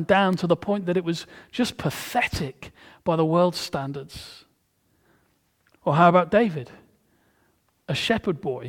down to the point that it was just pathetic by the world's standards. Or how about David? A shepherd boy